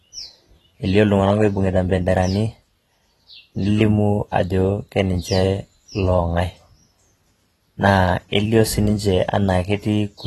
elioo iltung'anak oibung'ita imbenderani nelimu ajo keninche loo ng'ae naa elio sii ninje anaa ketii